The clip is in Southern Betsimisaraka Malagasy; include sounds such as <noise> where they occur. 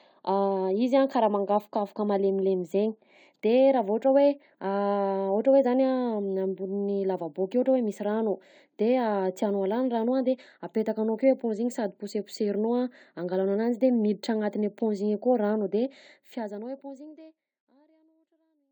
a: <hesitation> izy a karaha mangafokafoka malemilemy zaigny, de raha vao ohatra hoe <hesitation> ohatra hoe zany a amin'ambonin'ny lavabo akeo ohatra hoe misy rano de <hesitation> tianao alana rano io a de apetakanao akeo eponza igny sady poseposerinao a angalanao ananjy de miditra agnatin'ny eponza igny akao rano de fiazanao eponza igny de arianao ohatra rano igny,